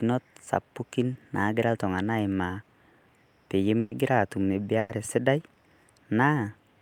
sapukin nagiraa ltung'ana aimaa peyie megira atum ebaare sidai naa